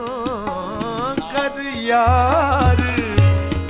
ਨਾ ਕਰ ਯਾਰ